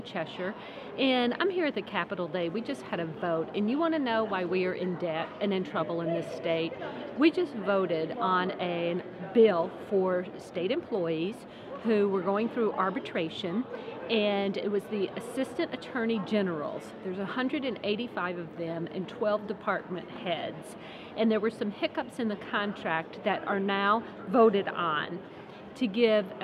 Cheshire, and I'm here at the Capitol Day. We just had a vote, and you want to know why we are in debt and in trouble in this state? We just voted on a bill for state employees who were going through arbitration, and it was the assistant attorney generals. There's 185 of them and 12 department heads. And there were some hiccups in the contract that are now voted on to give a